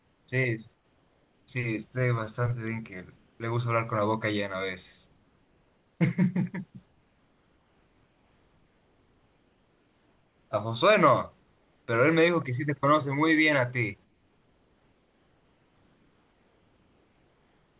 Sí, sí, sé bastante bien que le gusta hablar con la boca llena a veces. A Josué no, pero él me dijo que sí te conoce muy bien a ti.